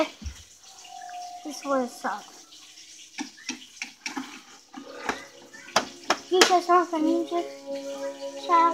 This one sucks. Because nothing He just shout